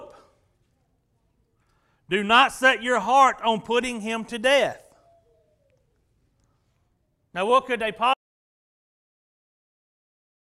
do not set your heart on putting him to death. Now, what could they possibly